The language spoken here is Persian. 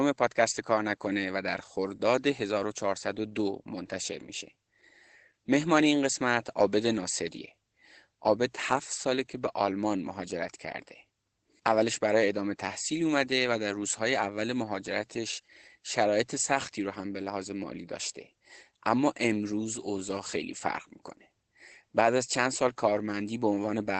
م پادکست کار نکنه و در خرداد 1402 منتشر میشه مهمان این قسمت عابد ناصریه آبد هفت ساله که به آلمان مهاجرت کرده اولش برای ادامه تحصیل اومده و در روزهای اول مهاجرتش شرایط سختی رو هم به لحاظ مالی داشته اما امروز اوضاع خیلی فرق میکنه بعد از چند سال کارمندی به عنوان